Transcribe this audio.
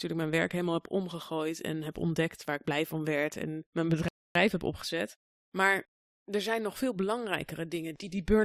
natuurlijk mijn werk helemaal heb omgegooid en heb ontdekt waar ik blij van werd en mijn bedrijf heb opgezet. Maar er zijn nog veel belangrijkere dingen die die burn-out